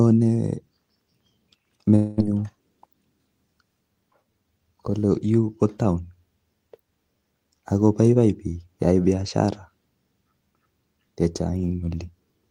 Nyonei metinyun kole Tu taon akoboiboi bik koyai biashara